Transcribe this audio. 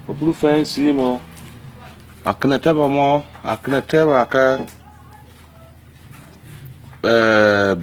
opuru feib sin boh akenete ba moh akrnete ba ake eh